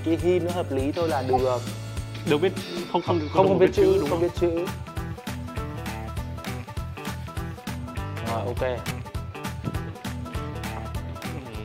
cái hin nó hợp lý thôi là được được biết không không không, không, không biết, biết chữ đúng không, biết chữ rồi ok